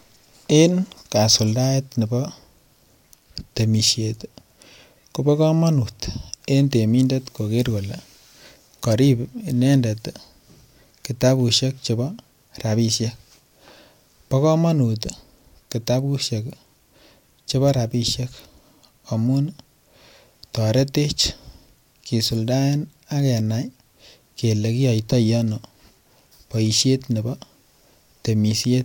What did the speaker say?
En kasuldaet nebo temisiet kobo kamanut en temindet koger kole karib inendet kitabusiek chebo rabisiek bo komonut kitabusiek chebo rabisiek amun toretech kisuldaen ak kenai kele kiyoitoi boisiet nebo temisiet